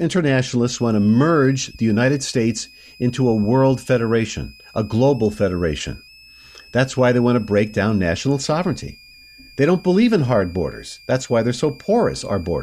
internationalists want to merge the United States into a world federation, a global federation. That's why they want to break down national sovereignty. They don't believe in hard borders. That's why they're so porous, our